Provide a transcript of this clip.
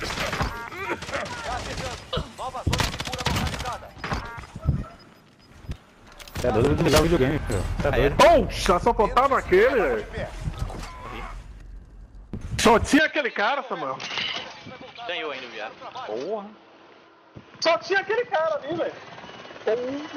É doido de desligar o videogame, filho. Tá é doido. Poxa, só faltava aquele, velho. Só tinha aquele cara, Samuel. Ganhou ainda viado. Porra. Só tinha aquele cara ali, velho. Ou um